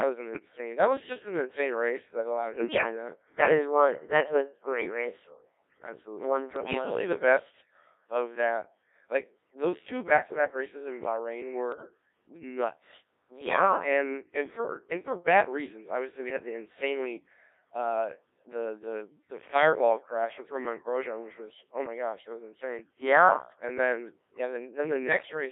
it? was an insane. That was just an insane race that allowed him yeah, to do that. That is one. That's a great race. Absolutely, one for the easily legends. the best of that. Like those two back-to-back races in Bahrain were nuts. Yeah, and and for and for bad reasons. Obviously, we had the insanely uh, the the the fireball crash with Romain Grosjean, which was oh my gosh, that was insane. Yeah, and then yeah, then then the next race